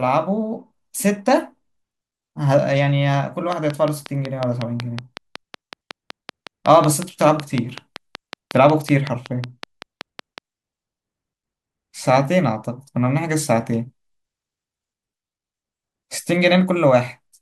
هتلعبوا ستة ه- يعني كل واحد هيدفع له 60 جنيه ولا 70 جنيه اه بس انتوا بتلعبوا كتير بتلعبوا كتير حرفيا ساعتين اعتقد كنا بنحجز ساعتين 60 جنيه لكل واحد